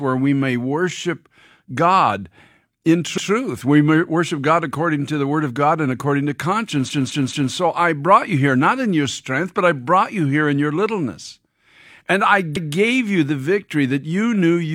where we may worship God in truth. We worship God according to the Word of God and according to conscience. So I brought you here, not in your strength, but I brought you here in your littleness. And I gave you the victory that you knew you